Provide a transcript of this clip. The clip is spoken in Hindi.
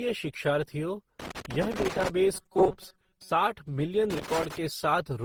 शिक्षार्थियों, यह डेटाबेस स्कोप्स साठ मिलियन रिकॉर्ड के साथ